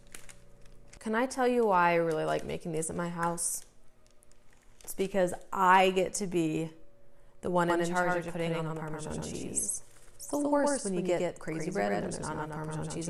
Can I tell you why I really like making these at my house? It's because I get to be the one in charge of putting on the Parmesan cheese. It's the worst when you get crazy bread and there's not enough Parmesan cheese